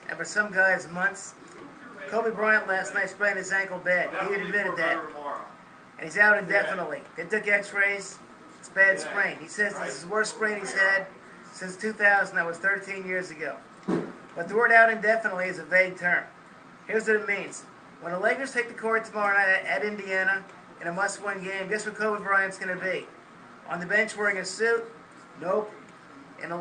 and for some guys months. Kobe Bryant last night sprained his ankle bad. He admitted that. And he's out indefinitely. They took x-rays. It's a bad sprain. He says this is the worst sprain he's had since 2000. That was 13 years ago. But the word out indefinitely is a vague term. Here's what it means. When the Lakers take the court tomorrow night at Indiana in a must-win game, guess what Kobe Bryant's going to be? On the bench wearing a suit? Nope. In the